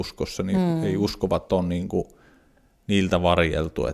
uskossa, niin mm. ei uskovat on niin kuin niiltä varjeltu, että